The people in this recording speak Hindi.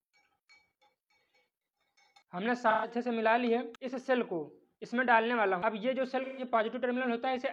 हमने साल्ट अच्छे से मिला ली है इस सेल को इसमें डालने वाला हूँ अब ये जो सेल पॉजिटिव टर्मिनल होता है इसे